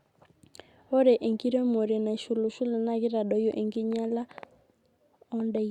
ore enkiremore nashulushula naa keitadoyio enkinyiala o ndaiki